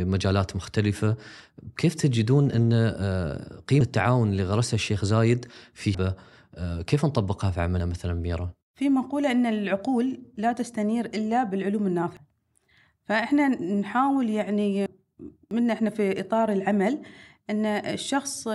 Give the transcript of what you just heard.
مجالات مختلفة كيف تجدون أن آه، قيمة التعاون اللي غرسها الشيخ زايد في شعبه آه، كيف نطبقها في عملنا مثلا ميرا؟ في مقولة أن العقول لا تستنير إلا بالعلوم النافعة فإحنا نحاول يعني من إحنا في إطار العمل أن الشخص